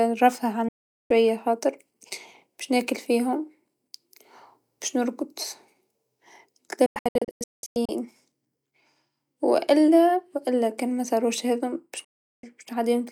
نرفه على شويا عطرباش ناكل فيهم، باش نرقد، تلاثه حاجه أساسيين و إلا و إلا كان مضرورش هادو باش باش عدين